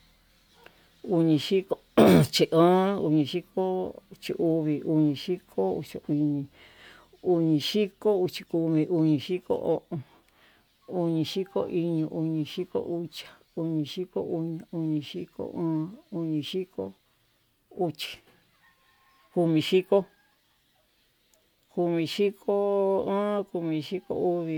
oñixhiko uxi oon, oñixhiko uxi uvi, oñixhiko uxi oñi, oñixhiko uxi komi, oñixhiko o'o, oñixhiko iño, oñixhiko uxia, oñixhiko oña, oñixhiko o'on, oñixhiko uxi, komixhiko, komixhiko oon, komixhiko uvi,